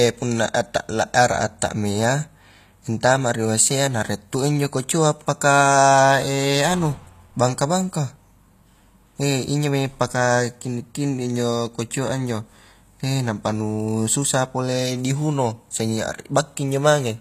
punna ata la ara a takmea, atama ri wc a na rie to injo kecoa paka anu bangka-bangka injomi paka kindi-kindi injo kecoa a injo, he nampa nu susah pole dihuno sanging aribakki injo mange.